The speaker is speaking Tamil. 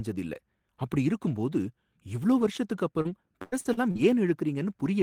செஞ்சது இல்ல. அப்படி இருக்கும்போது இவ்ளோ வருஷத்துக்கு அப்பறம் பழசெல்லாம் ஏன் இழுக்கரீங்கனு புரியவே